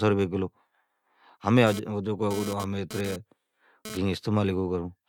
رپئی کلو۔ ھمین اتری گھین استعمال ئی کونی کرون۔